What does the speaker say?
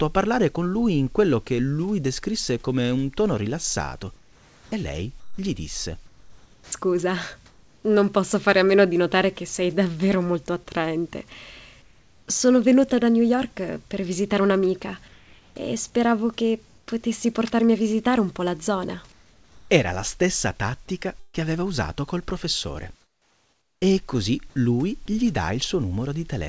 a parlare con lui in quello che lui descrisse come un tono rilassato. E lei gli disse: Scusa, non posso fare a meno di notare che sei davvero molto attraente. Sono venuta da New York per visitare un'amica e speravo che potessi portarmi a visitare un po' la zona. Era la stessa tattica che aveva usato col professore. E così lui gli dà il suo numero di